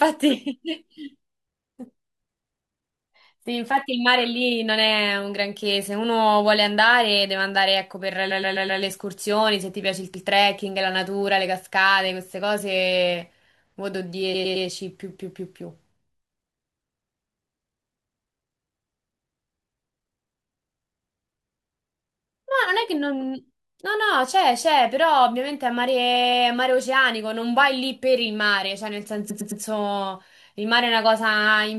infatti... Sì, infatti il mare lì non è un granché, se uno vuole andare deve andare ecco, per le escursioni, se ti piace il trekking, la natura, le cascate, queste cose, voto 10 più più più più. No, non è che non... No, no, c'è, c'è, però ovviamente è mare, mare oceanico, non vai lì per il mare, cioè nel senso il mare è una cosa in